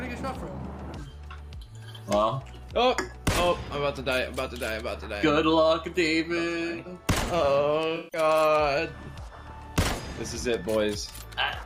I get shot from? Well. Oh, oh, I'm about to die, I'm about to die, I'm about to die. Good luck, David. Oh, God. This is it, boys.